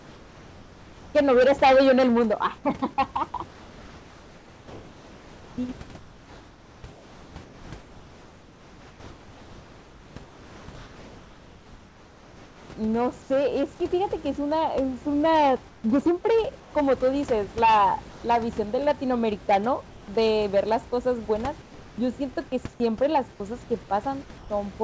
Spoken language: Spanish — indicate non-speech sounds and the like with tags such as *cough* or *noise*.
que no hubiera estado yo en el mundo. *laughs* Ah, No sé, es que fíjate que es una, es una, yo siempre, como tú dices, la, la visión del latinoamericano de ver las cosas buenas, yo siento que siempre las cosas que pasan son por